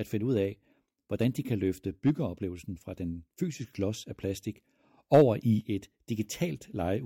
finde ud af, hvordan de kan løfte byggeoplevelsen fra den fysiske klods af plastik over i et digitalt